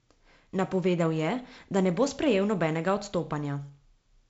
Napovedal je, da ne bo sprejel nobenega odstopanja.